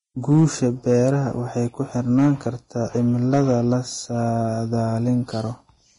Guusha beeraha waxay ku xirnaan kartaa cimilada la saadaalin karo.